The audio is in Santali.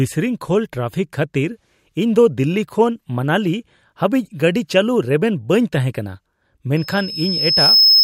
ᱵᱤᱥᱨᱤᱝᱠᱷᱚᱞ ᱴᱨᱟᱯᱷᱤᱠ ᱠᱷᱟᱹᱛᱤᱨ ᱤᱧᱫᱚ ᱫᱤᱞᱞᱤ ᱠᱷᱚᱱ ᱢᱟᱱᱟᱞᱤ ᱦᱟᱹᱵᱤᱡ ᱜᱟᱹᱰᱤ ᱪᱟᱹᱞᱩ ᱨᱮᱵᱮᱱ ᱵᱟᱹᱧ ᱛᱟᱦᱮᱸ ᱠᱟᱱᱟ , ᱢᱮᱱᱠᱷᱟᱱ ᱤᱧ ᱮᱴᱟᱜ